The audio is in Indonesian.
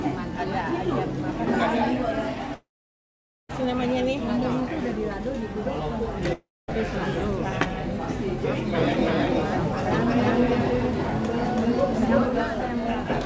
pembantu ada sih namanya nih minum itu udah dilado di gudang terus lado terus